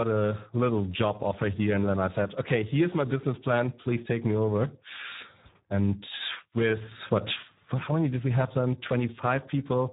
a little job offer here, and then I said, "Okay, here's my business plan. Please take me over." And with what? How many did we have then? 25 people.